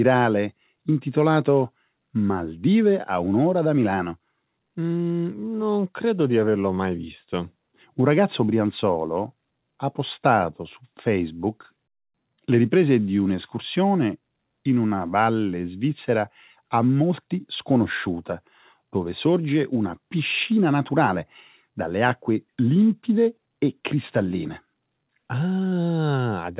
virale, intitolato Maldive a un'ora da Milano? Mm, non credo di averlo mai visto. Un ragazzo brianzolo ha postato su Facebook le riprese di un'escursione in una valle svizzera a molti sconosciuta, dove sorge una piscina naturale dalle acque limpide e cristalline. Ah,